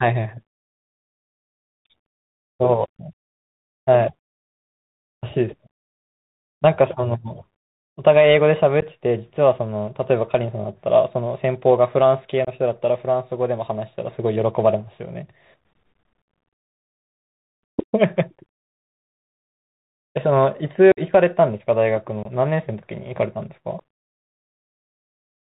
はいはいはいそう、はい、らしいです。なんかその、お互い英語で喋てて、実はその、例えばカリンさんだったら、その先方がフランス系の人だったら、フランス語でも話したらすごい喜ばれますよね。え、その、いつ行かれたんですか大学の。何年生の時に行かれたんですか